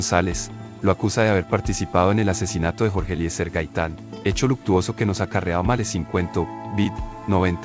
González, lo acusa de haber participado en el asesinato de Jorge Eliezer Gaitán, hecho luctuoso que nos acarreaba males 50, bit